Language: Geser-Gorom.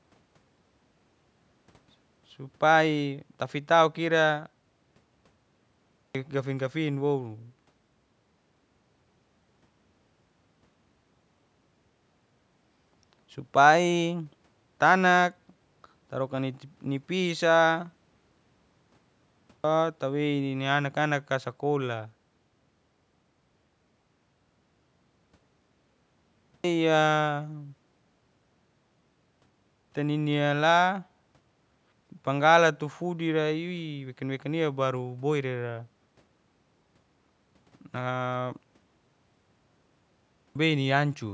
supai tafitauk ira gafin gafin woun supai tatanak tarokani pisa tawei nini anak anaka sakola teia kitanini la panggala tu fudi ra'i wekan wekania baru boira nabei nancur